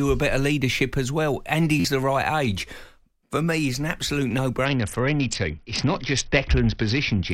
you a bit of leadership as well. And he's the right age. For me, he's an absolute no brainer for any team. It's not just Declan's position, Jim.